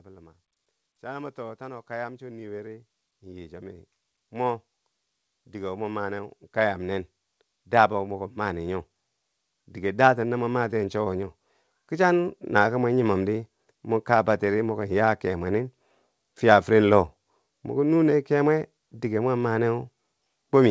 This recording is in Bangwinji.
biluma, cha ma too tano kayam cho nii wori in yii cho mi mo, dige wo mo moneu kayam nen dabo mokin mani nyo, dige daten no mo matiyeu cho wo nyo kichan na ki mo nyimom di mon kaa batidi mokin yaa ke mwe nin. fya firen loh, mwiki nune ke mwe dige mo maneu kwomi,